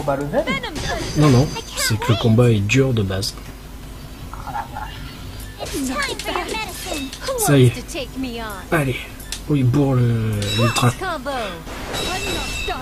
bas Non, non, c'est que le combat est dur de base. Ça y est. Allez, oui, y bourre le, train.